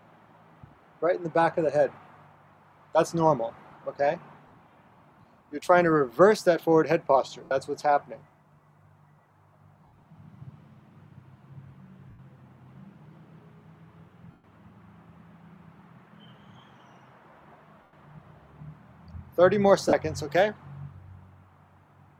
right in the back of the head. That's normal, okay? You're trying to reverse that forward head posture. That's what's happening. Thirty more seconds, okay?